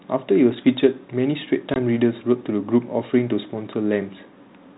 after it was featured many Straits Times readers wrote to the group offering to sponsor lamps